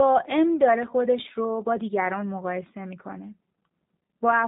دائم داره خودش رو با دیگران مقایسه میکنه. با